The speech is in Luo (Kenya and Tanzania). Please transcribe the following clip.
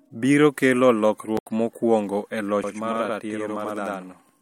biro kelo lokruok mokwongo e loch mar ratiro mar dhano